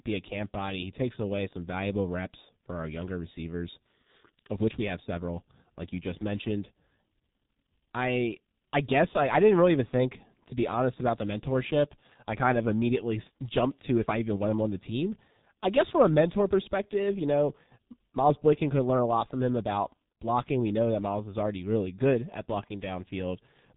be a camp body, he takes away some valuable reps for our younger receivers, of which we have several, like you just mentioned. I I guess I, I didn't really even think to be honest about the mentorship. I kind of immediately jumped to if I even want him on the team. I guess from a mentor perspective, you know, Miles Boykin could learn a lot from him about blocking. We know that Miles is already really good at blocking downfield,